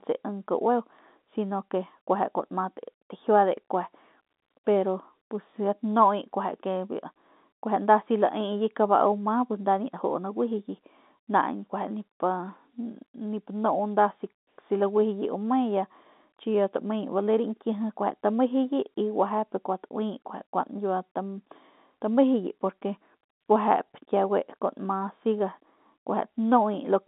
nep imp kaueu si no ke kua nma tajiuade kue pero pus ya tanuye kueje si nda laiye kabau ma pus nda ni njuye naguijuye naañ nip nuu si laguijuye u me si no ya chi ya tameye bale rañkiji tamejeye y guejep bekua nkiua tamejeuye tauiye kuejep kua nma siga tanuye lo que